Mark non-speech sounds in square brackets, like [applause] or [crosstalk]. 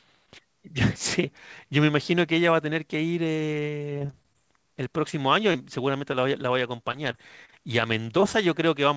[laughs] Yo, sí, yo me imagino que ella va a tener que ir eh, el próximo año y seguramente la voy, a la voy a acompañar. Y a Mendoza yo creo que vamos